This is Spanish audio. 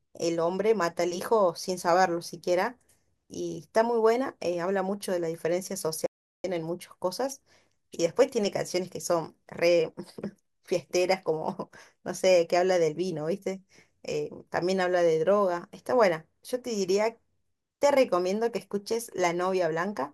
el hombre mata al hijo sin saberlo siquiera y está muy buena, eh, habla mucho de la diferencia social también en muchas cosas y después tiene canciones que son re fiesteras como, no sé, que habla del vino, ¿viste? Eh, también habla de droga, está buena. Yo te diría te recomiendo que escuches La novia blanca.